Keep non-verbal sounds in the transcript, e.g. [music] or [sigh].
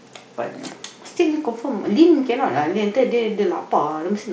[noise] but [noise] still confirm Lin cannot ah Lin nanti dia dia lapar ah nanti dia mesti